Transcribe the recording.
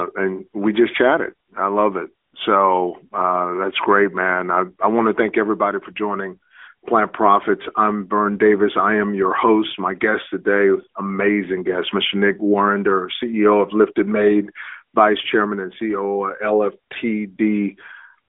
and we just chatted. I love it. So uh, that's great, man. I, I want to thank everybody for joining Plant Profits. I'm Vern Davis. I am your host. My guest today is amazing guest, Mr. Nick Warrender, CEO of Lifted Made vice chairman and CEO of LFTD